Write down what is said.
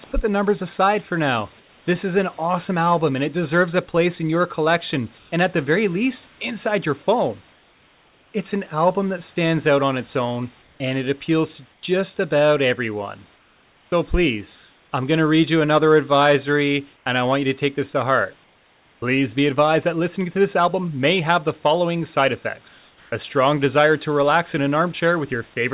put the numbers aside for now. This is an awesome album and it deserves a place in your collection and at the very least inside your phone. It's an album that stands out on its own and it appeals to just about everyone. So please, I'm going to read you another advisory and I want you to take this to heart. Please be advised that listening to this album may have the following side effects a strong desire to relax in an armchair with your favorite